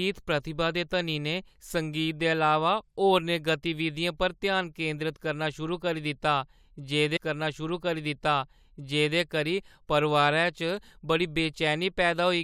प्रतिभा दे धनी ने संगीत दे अलावा होरनें गतिविधियें पर ध्यान केंदरत करना शुरू करी दित्ता जेह्दे करी परोआरै च बड़ी बेचैनी पैदा होई